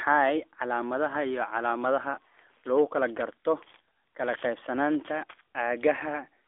maxay calaamadaha iyo calaamadaha lagu garto kala qaybsanaanta cagaha